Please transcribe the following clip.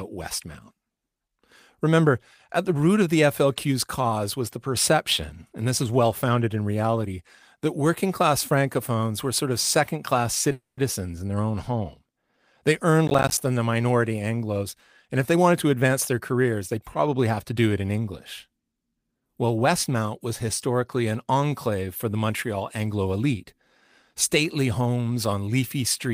Westmount. Remember, at the root of the FLQ's cause was the perception, and this is well founded in reality, that working class francophones were sort of second class citizens in their own home. They earned less than the minority Anglos, and if they wanted to advance their careers, they'd probably have to do it in English. Well, Westmount was historically an enclave for the Montreal Anglo elite, stately homes on leafy streets